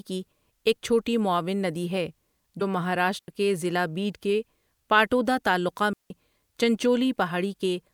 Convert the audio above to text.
کی ایک چھوٹی معاون ندی ہے جو مہاراشٹر کے ضلع بیڈ کے پاٹودا تعلقہ چنچولی پہاڑی کے